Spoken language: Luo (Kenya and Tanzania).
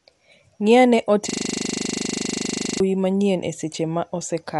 Ng'i ane ote mbui manyien e seche ma osekalo.